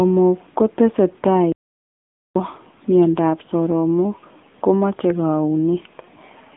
soromok kotesetai miondab soromok komache kaunet